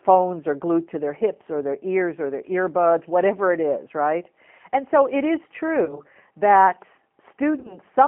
phones are glued to their hips or their ears or their earbuds, whatever it is, right? And so it is true that students, some